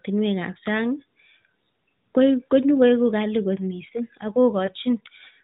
emotinwek ab sang konyokoigu kali kot mising ago kochin